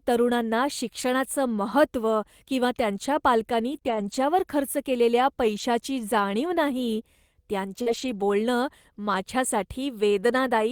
तरुणांना शिक्षणाचं महत्त्व किंवा त्यांच्या पालकांनी त्यांच्यावर खर्च केलेल्या पैशाची जाणीव नाही, त्यांच्याशी बोलणं माझ्यासाठी वेदनादायी